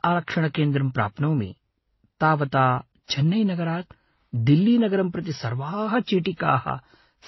रैल्आरक्षणकेन्द्रं प्राप्नोमि तावता चेन्नैनगरात् दिल्लीनगरं प्रति सर्वाः चीटिकाः